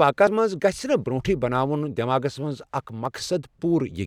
واقعس منٛز گژھنہٕ برٛونٛٹھٕے بناون دٮ۪ماغس منٛز اکھ مقصد پوٗرٕ